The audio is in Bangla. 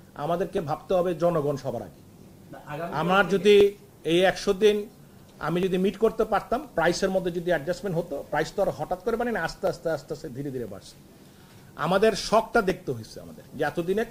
আমাদেরকে ভাবতে হবে জনগণ সবার আগে আমার যদি এই একশো দিন আমি যদি মিট করতে পারতাম প্রাইসের মধ্যে যদি অ্যাডজাস্টমেন্ট হতো প্রাইস তো আর হঠাৎ করে মানে আস্তে আস্তে আস্তে আস্তে ধীরে ধীরে বাড়ছে আমাদের শখটা দেখতে হয়েছে আমাদের যে এতদিনে